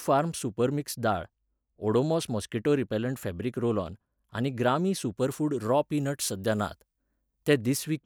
Truefarm super mix दाळ, Odomos mosquito repellent fabric roll on आनी Grami superfood raw peanuts सध्या नात, ते धिस